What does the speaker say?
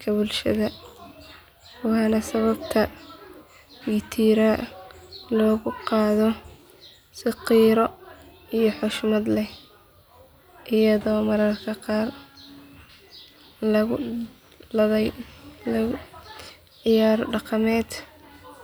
bulshada waana sababta gitiira loogu qaado si qiiro iyo xushmad leh iyadoo mararka qaar lagu ladhayo ciyaaro dhaqameed